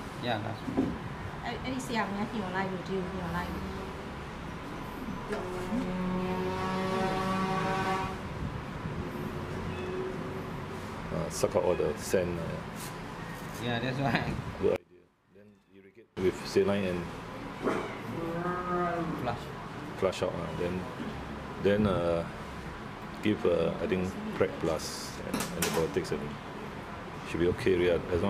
Yeah, last week. Any siang, nothing online, you do online. Ah, suck out all the sand. Uh, ah. yeah, that's right. Good idea. Then irrigate with saline and. Flush. Flush out. Uh, then then uh, give, uh, I think, Prep Plus and antibiotics and. Uh, should be okay already, as long